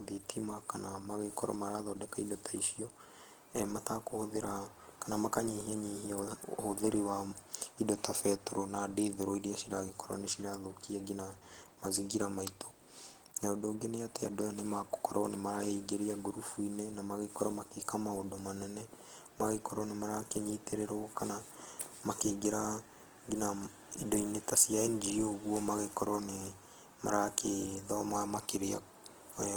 thitima kana magagĩkorwo marathondeka indo ta icio, matakũhũthĩra, kana makanyihanyihia ũhũthĩri wa indo ta betũrũ kana ndithũrũ iria ciragĩkorwo nĩ cirathũkia nginya mazingira maitũ. Ũndũ ũngĩ nĩ atĩ andũ aya nĩ magũkorwo nĩ mareingĩria ngurubu-inĩ na magakorwo magĩka maũndũ manene, magagĩkorwo nĩ marakĩnyitĩrĩrwo kana makĩingĩra nginya indo-inĩ ta cia NGO ũguo magagĩkorwo nĩ maragĩthoma makĩria